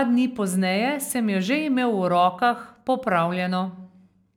dni pozneje sem jo že imel v rokah, popravljeno.